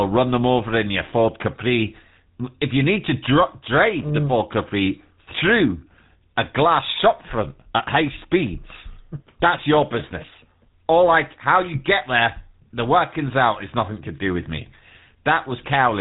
run them over in your Ford Capri, if you need to dr- drive mm. the Ford Capri through a glass shopfront at high speeds, that's your business. All like how you get there, the workings out is nothing to do with me. That was Cowley,